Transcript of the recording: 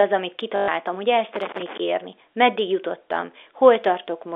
az, amit kitaláltam, hogy el szeretnék érni? Meddig jutottam? Hol tartok